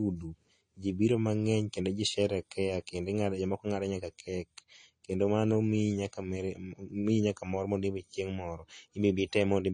ogudu ji biro mang'eny kendo ji sherekea kendi ingado jomoko ng'ado nyaka kek kendo mano mii nyaka miri miyi nyaka mor mondo imbe chieng' moro imbe ibi tem mondo mi